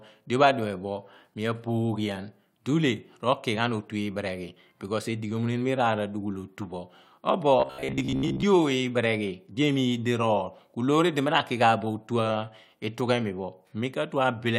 diopho adiphe pho kumi a phooghian dule ro kighan otu ibeeree ghi. Esi di edighi omuneniom iraar a dughul otupho or edighi ni dio ibereghi di emegh di roor ku loor idi mi ra ki ghan bo oti itu ghe mi pho mikatue abile